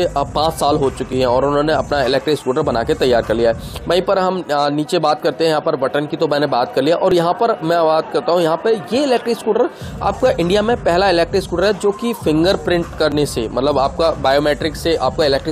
अब पाँच साल हो चुकी हैं और उन्होंने अपना इलेक्ट्रिक स्कूटर बना के तैयार कर लिया है वहीं पर हम नीचे बात करते हैं यहाँ पर बटन की तो मैंने बात कर लिया और यहाँ पर मैं बात करता हूँ यहाँ पर ये इलेक्ट्रिक स्कूटर आपका इंडिया में पहला इलेक्ट्रिक स्कूटर है जो कि फिंगरप्रिंट करने से मतलब आपका बायोमेट्रिक से आपका इलेक्ट्रिक